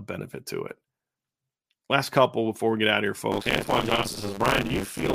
benefit to it. Last couple before we get out of here, folks. Antoine Johnson says, Brian, do you feel